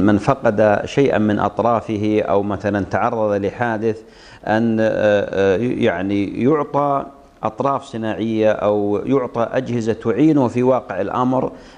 من فقد شيئا من أطرافه أو مثلا تعرض لحادث أن آه، آه، يعني يعطى أطراف صناعية أو يعطى أجهزة تعينه في واقع الأمر